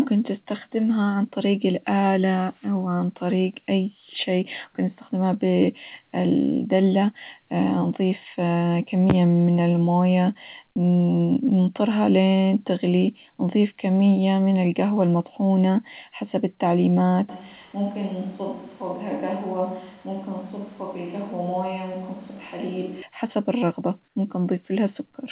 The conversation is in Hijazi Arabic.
ممكن تستخدمها عن طريق الآلة، أو عن طريق أى شي ممكن نستخدمها بالدلة نظيف كمية من الموية ننطرها لين تغلي نظيف كمية من القهوة المطحونة حسب التعليمات، ممكن نصب فوقها قهوة، ممكن نصب فوق القهوة موية، ممكن نصب حليب حسب الرغبة، ممكن نضيف لها سكر.